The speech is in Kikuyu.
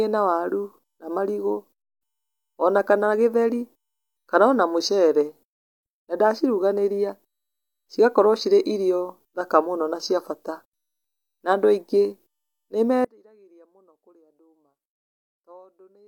na waru, na marigũ, ona kana gĩtheri, kana ona mũcere, na ndaciruganĩria cigakorwo cirĩ ĩrio thaka mũno na cia bata. Na andũ aingĩ nĩ